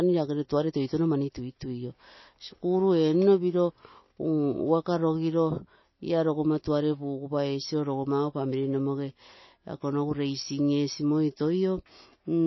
lagere tuare toitouno mani tuitui skul. Skul enino piro ia roggomma tuare pugupa esimoi, ako nogu raising esimoi toi